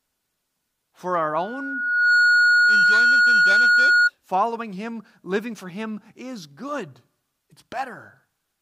for our own enjoyment and benefit. Following Him, living for Him is good, it's better.